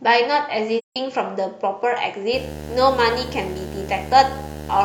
by not exiting from the proper exit no money can be deducted or